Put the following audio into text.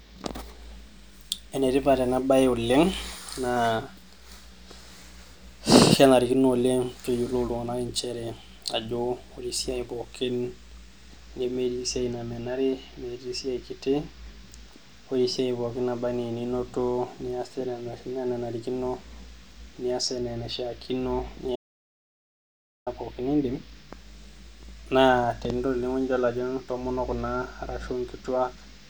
Enetipat enabae Oleng na kenarikino oleng peyiolou ltunganak nchere ajo ore esiai pookin nemeyieu esiai namenari nemeetai esiai kiti, ore esiai pookin nabaa ana enito nias nias anaa enaishakinon, nias pookin nindim naa telo oltungani nelo ajo